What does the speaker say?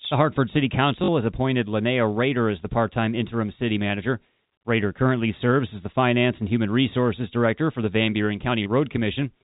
The Hartford City Council has appointed Linnea Rader as the part-time interim city manager. Rader currently serves as the Finance and Human Resources Director for the Van Buren County Road Commission.